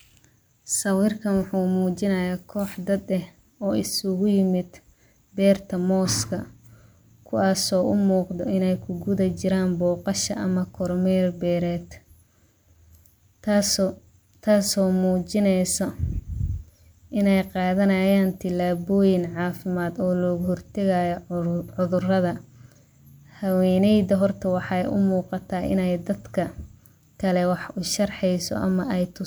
Sawirkan wuxuu mujinaya kox dad eh oo iskugu imadhe beerta moska, kuwas oo u muqda in ee ku gudha jiran boqasha ama kormer beered tas oo mujineysa in ee qadhanayan tilaboyin cafimaad oo loga hortagaya cudhuraada haweneyda horta waxee umuqata horta in ee dadka kale wax usherxesa ama ee